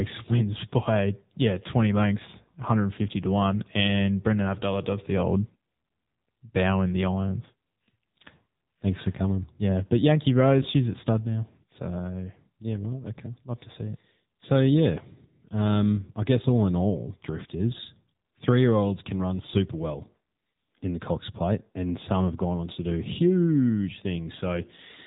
Oaks wins by, yeah, 20 lengths, 150 to 1. And Brenton Avdulla does the old bow in the irons. Thanks for coming. Yeah, but Yankee Rose, she's at stud now. So yeah, right. Okay, love to see it. So yeah, um, I guess all in all, drifters, three-year-olds can run super well in the Cox Plate, and some have gone on to do huge things. So